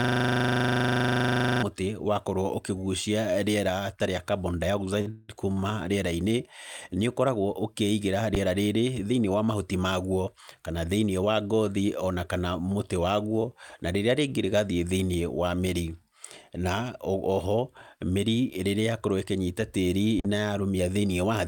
mũtĩ wakorwo ũkĩgucia rĩera ta rĩa carbon dioxide kuuma rĩera-inĩ, nĩ ũkoragwo ũkĩigĩra rĩera rĩrĩ, thĩiniĩ wa mahuti ma guo, kana thĩiniĩ wa ngothi ona kana mũtĩ wa guo. Na rĩrĩa rĩngĩ rĩgathiĩ thĩiniĩ wa mĩri. Na, oho, mĩri rĩrĩa yakorwo ĩkĩnyita tĩri na yarũmia thĩiniĩ wa